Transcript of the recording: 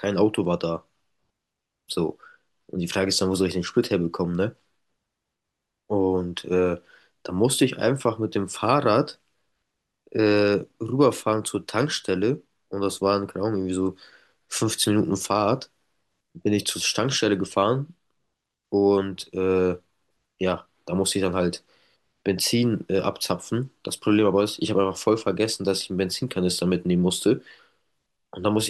kein Auto war da. So. Und die Frage ist dann, wo soll ich den Sprit herbekommen, ne? Und äh, da musste ich einfach mit dem Fahrrad äh, rüberfahren zur Tankstelle. Und das waren, keine Ahnung, irgendwie so 15 Minuten Fahrt. Bin ich zur Tankstelle gefahren und äh, ja, da musste ich dann halt Benzin äh, abzapfen. Das Problem aber ist, ich habe einfach voll vergessen, dass ich einen Benzinkanister mitnehmen musste. Und dann musste